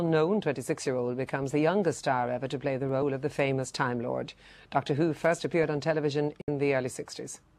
unknown 26 year old becomes the youngest star ever to play the role of the famous Time Lord. Doctor Who first appeared on television in the early 60s.